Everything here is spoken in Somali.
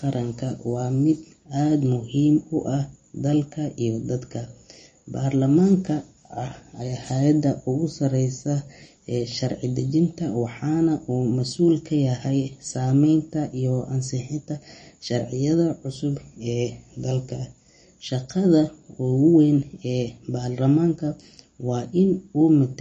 Qaranka waa mid aad muhiim u ah dalka iyo dadka. Baarlamaanka ayaa ah hay’adda ugu sareysa ee sharci-dejinta, waxaana uu masuul ka yahay sameynta iyo ansixinta sharciyada cusub ee dalka. Shaqada ugu weyn ee baarlamaanka waa in uu matalo